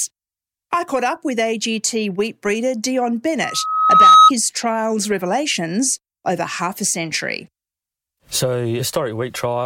I caught up with AGT wheat breeder Dion Bennett about his trial's revelations over half a century. So, historic wheat trial,